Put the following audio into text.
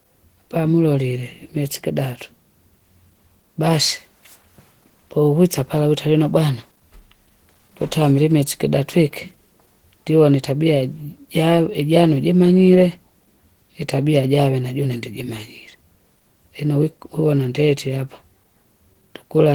apa mulolile imisi ikidatu, basi, pobwisa pala wute lino bwana, tutamile imisi ikidatu iki, ndivona itabia ji- javi- ijano jimanyire, itabia jave najune ndijimanyire. Lino wiku- uvona ndeti apa. ndukulane